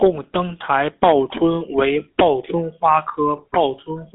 贡灯台报春为报春花科报春